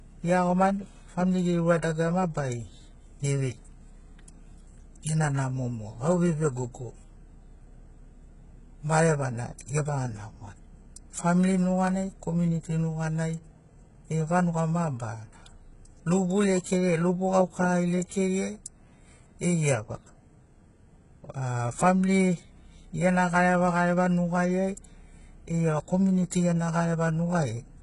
eagomani family geri ura dagarari mabarari eveini ena namo moga gauvei vegogo marevana evaga namoani family nuganai komiuniti nuganai e vanuga mabarana lubu lekeriai lubu gaukara lekeriai eiava a family gena garevagareva nugariai eiava komiuniti gena gareva nugariai